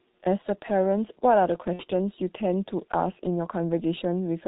as A parent what are the questions you tend to ask in your conversations with